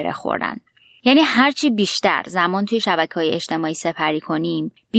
خوردن یعنی هرچی بیشتر زمان توی شبکه های اجتماعی سپری کنیم